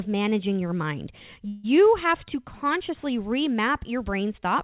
managing your mind. You have to consciously remap your brain's thought